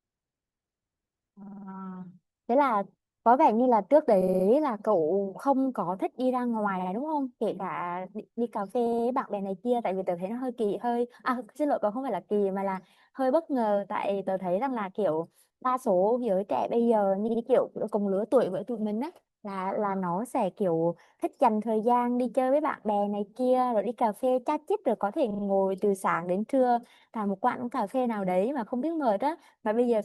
À, Thế là có vẻ như là trước đấy là cậu không có thích đi ra ngoài đúng không? Kể cả đi, đi cà phê với bạn bè này kia tại vì tớ thấy nó hơi kỳ hơi à xin lỗi cậu không phải là kỳ mà là hơi bất ngờ tại tớ thấy rằng là kiểu đa số giới trẻ bây giờ như kiểu cùng lứa tuổi với tụi mình á là là nó sẽ kiểu thích dành thời gian đi chơi với bạn bè này kia rồi đi cà phê chat chít rồi có thể ngồi từ sáng đến trưa tại một quán cà phê nào đấy mà không biết mệt á và bây giờ